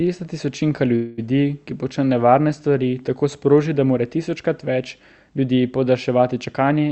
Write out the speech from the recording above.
Tista tisočinka ljudi, ki počne nevarne stvari, tako sproži, da mora tisočkrat več ljudi podaljševati čakanje